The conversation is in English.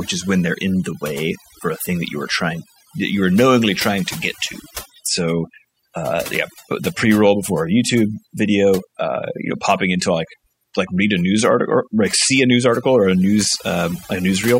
which is when they're in the way for a thing that you are trying that you are knowingly trying to get to. So uh, yeah, but the pre-roll before a YouTube video, uh, you know, popping into like like read a news article, or like see a news article or a news um, a newsreel